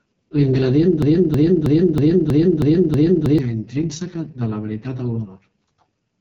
L'ingredient intrínseca de la veritat al valor.